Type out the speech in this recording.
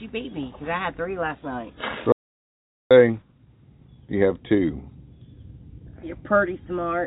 beat me because I had three last night. So say you have two? You're pretty smart.